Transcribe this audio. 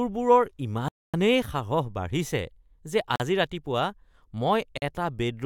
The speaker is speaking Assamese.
চোৰবোৰৰ ইমানেই সাহস বাঢ়িছে যে আজি ৰাতিপুৱা মই এটা